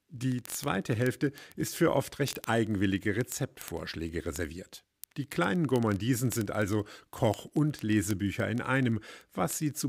Die zweite Hälfte ist für oft recht eigenwillige Rezeptvorschläge reserviert. Die kleinen Gourmandisen sind also Koch- und Lesebücher in einem, was sie zu